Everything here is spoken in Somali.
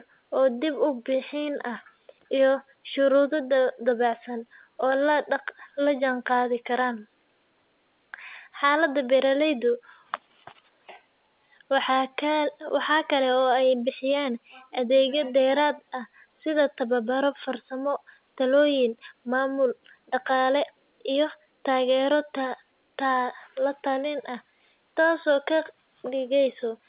oo dib-u-bixin ah, iyo shuruudo dabacsan oo la jaanqaadi kara xaaladda beeraleyda. Waxaa kale oo ay bixiyaan adeegyo dheeraad ah sida tababaro farsamo, talooyin maamul dhaqaale, iyo taageero la-talin ah, taas oo ka dhigaysa